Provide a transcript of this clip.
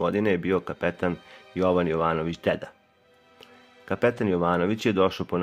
godine je bio kapetan Jovan Jovanović Deda. Kapetan Jovanović je došao po